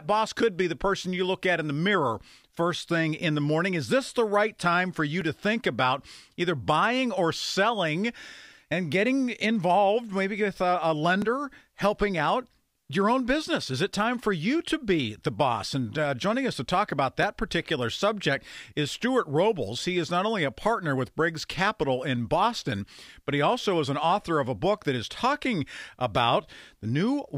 boss could be the person you look at in the mirror first thing in the morning. Is this the right time for you to think about either buying or selling? and getting involved, maybe with a, a lender helping out your own business. Is it time for you to be the boss? And uh, joining us to talk about that particular subject is Stuart Robles. He is not only a partner with Briggs Capital in Boston, but he also is an author of a book that is talking about the new